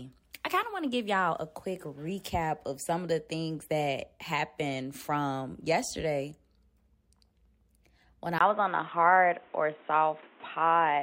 I kind of want to give y'all a quick recap of some of the things that happened from yesterday. When I was on the hard or soft pod